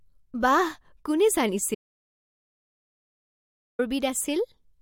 বাহ! কোনে জানিছিল দৌৰবিদ আছিল?